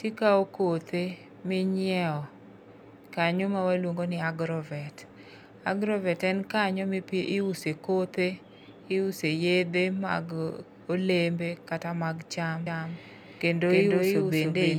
tikawo kothe minyiewo, kanyo ma waluongo ni agrovet. Agrovet en kanyo ma iuse kothe, iuse yiedhe ma olembe kata mag cham, kendo iuso bende